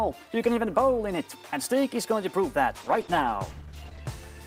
You can even bowl in it. And Stik is going to prove that right now.